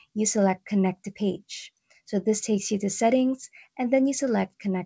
you select connect to page. So this takes you to settings and then you select connect